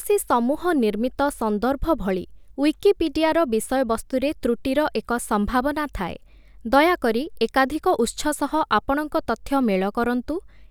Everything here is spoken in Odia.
ସମୂହ-ନିର୍ମିତ ସନ୍ଦର୍ଭ ଭଳି, ଉଇକିପିଡିଆର ବିଷୟବସ୍ତୁରେ ତ୍ରୁଟିର ଏକ ସମ୍ଭାବନା ଥାଏ, ଦୟାକରି ଏକାଧିକ ଉତ୍ସ ସହ ଆପଣଙ୍କ ତଥ୍ୟ ମେଳ କରନ୍ତୁ